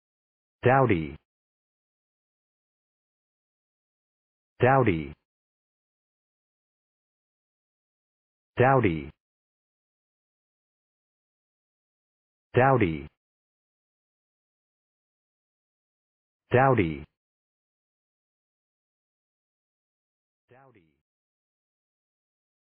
Dowdy. Dowdy. Dowdy. Dowdy. Dowdy. Dowdy.